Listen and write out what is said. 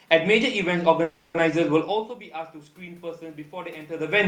at major events organisers will also be asked to screen person before they enter the venue